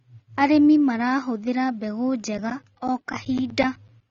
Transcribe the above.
Arĩmi marahũthĩra mbegũ njega o kahinda.